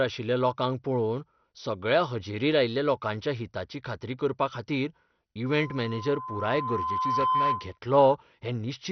आशिल्ल्या लोकांक पळोवन, सगळ्या हजेरी लायिल्ल्या लोकांच्या हिताची खात्री करपाखातीर इव्हेंट मॅनेजर पुराय गरजेची जतनाय घेतलो हें निश्चीत